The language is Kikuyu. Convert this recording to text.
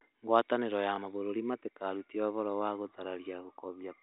ngwatanĩro ya mabũrũri matĩkarute ũhoro wa guthararĩa gũkobĩa